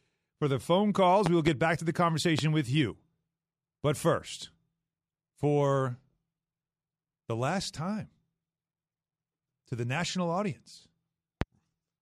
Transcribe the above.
for the phone calls, we will get back to the conversation with you. But first, for the last time to the national audience,